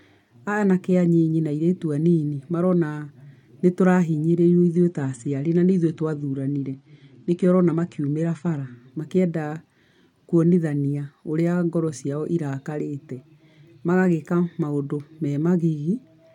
anake anini na airitu anini marona nĩ tũrahinyĩrĩrio ithuĩ ta aciari na nĩ ithuĩ twathuranire, nikĩo ũrona makiumĩra bara makĩenda kuonithania ũrĩa ngoro ciao irakarĩte. Magagĩka maũndũ me magigi,